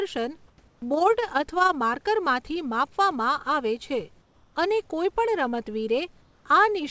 પ્રદર્શન બોર્ડ અથવા માર્કરમાંથી માપવામાં આવે છે અને કોઈપણ રમતવીરે આ